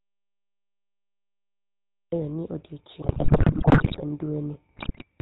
ang'eyo ni odiochienge mar nyuol en dwe ni